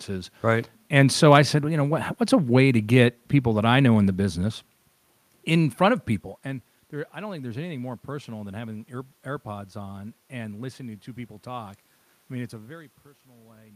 Right. And so I said, well, you know, what, what's a way to get people that I know in the business in front of people? And there, I don't think there's anything more personal than having Air, AirPods on and listening to two people talk. I mean, it's a very personal way, and